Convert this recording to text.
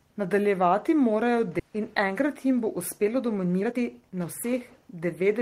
Nadaljevati morajo in enkrat jim bo uspelo dominirati vseh devetdeset